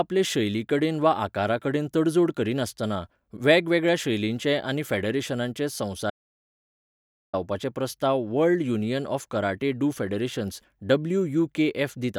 आपापले शैलीकडेन वा आकाराकडेन तडजोड करिनासतना, वेगवेगळ्या शैलिंचे आनी फेडरेशनांचे संवसारीक जावपाचे प्रस्ताव world union of karate do federations, WUKF. दिता.